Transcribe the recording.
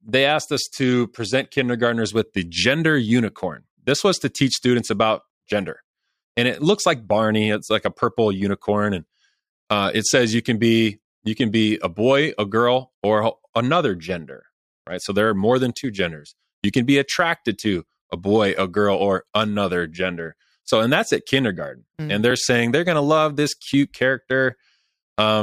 they asked us to present kindergartners with the gender unicorn. This was to teach students about gender. And it looks like Barney, it's like a purple unicorn. And uh, it says you can be you can be a boy, a girl, or another gender, right? So there are more than two genders. You can be attracted to a boy, a girl, or another gender. So, and that's at kindergarten. mm And they're saying they're going to love this cute character. Um,